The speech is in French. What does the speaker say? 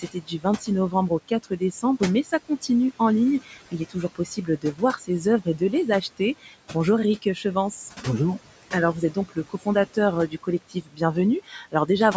C'était du 26 novembre au 4 décembre, mais ça continue en ligne. Il est toujours possible de voir ses œuvres et de les acheter. Bonjour Eric Chevance. Bonjour. Alors vous êtes donc le cofondateur euh, du collectif Bienvenue. Alors déjà avant